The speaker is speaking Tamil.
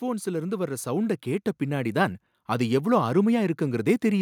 ஹெட்போன்ஸ்ல இருந்து வர்ற சவுண்டை கேட்ட பின்னாடிதான் அது எவ்ளோ அருமையா இருக்குங்கறதே